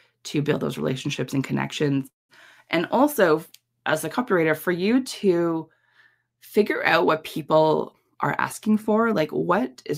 to build those relationships and connections. And also, as a copywriter, for you to figure out what people are asking for like what is